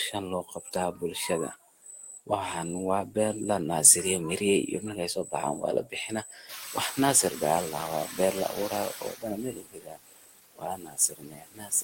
Waxan waa ber lanasiriye oo ber dan ayaa laa aburaya oo lanasirinayaa marka aniga nasir